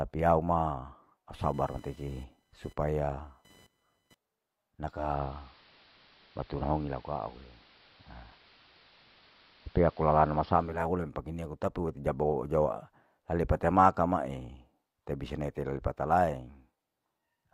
tapi au ma tasabarang teke, supaya naka matir houni laku aau, pea ku lala na masa melai hola mi pake nia ko tapi jabowo jawa, hale pati hama kamae tai bisa neter nipata laeng